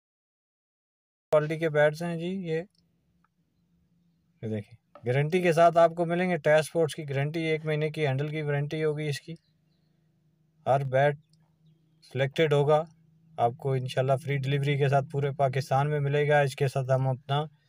quality के bats हैं जी ये ये देखें गारंटी के साथ आपको मिलेंगे टेस्ट स्पोर्ट्स की गारंटी एक महीने की हैंडल की वारंटी होगी इसकी हर बैट सिलेक्टेड होगा आपको इन फ्री डिलीवरी के साथ पूरे पाकिस्तान में मिलेगा इसके साथ हम अपना